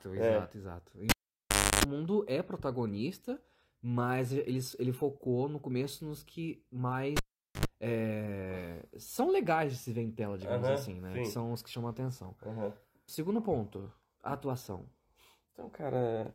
é. exato, é. exato. mundo é protagonista mas ele, ele focou no começo nos que mais é, são legais de se ver em tela, digamos uhum, assim, né? Que são os que chamam a atenção. Uhum. Segundo ponto, a atuação. Então, cara,